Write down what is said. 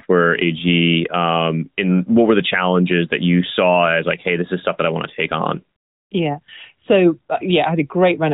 Software AG, um, and what were the challenges that you saw as like, "Hey, this is stuff that I want to take on." Yeah. So uh, yeah, I had a great run